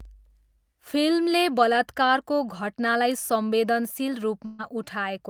फिल्मले बलात्कारको घटनालाई संवेदनशील रूपमा उठाएको